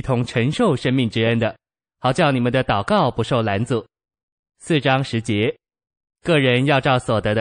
同承受生命之恩的，好叫你们的祷告不受拦阻。四章十节：个人要照所得的